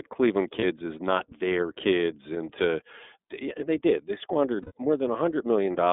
at Cleveland kids as not their kids and to they did. They squandered more than $100 million